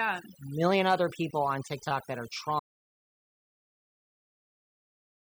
Yeah. million other people on TikTok that are trying. I'll